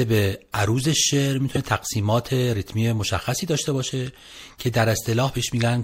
به عروض شعر میتونه تقسیمات ریتمی مشخصی داشته باشه که در اصطلاح بهش میگن